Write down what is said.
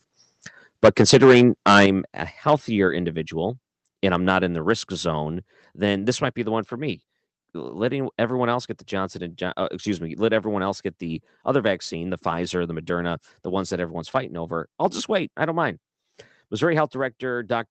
But considering I'm a healthier individual and I'm not in the risk zone, then this might be the one for me letting everyone else get the Johnson and uh, excuse me, let everyone else get the other vaccine, the Pfizer, the Moderna, the ones that everyone's fighting over. I'll just wait. I don't mind. Missouri Health Director Dr.